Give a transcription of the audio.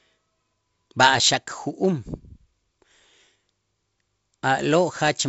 b'a'ax a' ju'um, a'lo' jach